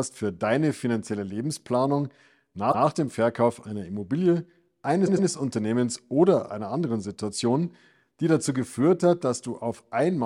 für deine finanzielle Lebensplanung nach dem Verkauf einer Immobilie, eines Unternehmens oder einer anderen Situation, die dazu geführt hat, dass du auf einmal